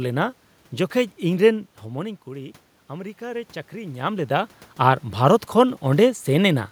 ᱞᱮᱱᱟ ᱡᱚᱠᱷᱮᱡ ᱤᱧᱨᱮᱱ ᱦᱚᱢᱚᱱᱤᱧ ᱠᱩᱲᱤ ᱟᱢᱮᱨᱤᱠᱟᱨᱮ ᱪᱟᱹᱠᱨᱤᱭ ᱧᱟᱢ ᱞᱮᱫᱟ ᱟᱨ ᱵᱷᱟᱨᱚᱛ ᱠᱷᱚᱱ ᱚᱸᱰᱮᱭ ᱥᱮᱱ ᱮᱱᱟ ᱾